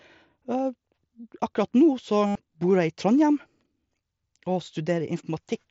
Og akkurat nå så bor jeg i Trondhjem, og studerer informatikk